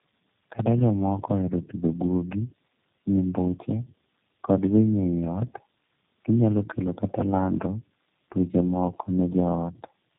Kata jomoko ohero pidho guogi, nyimbuche, kod winy ei ot, ginyalo kelo kata lando tuoche moko ne joot.